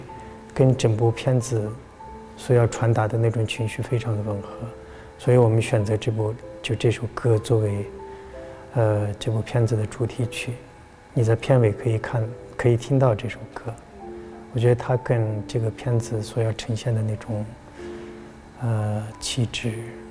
跟整部片子所要传达的那种情绪非常的吻合，所以我们选择这部就这首歌作为，呃，这部片子的主题曲。你在片尾可以看，可以听到这首歌。我觉得它跟这个片子所要呈现的那种，呃，气质、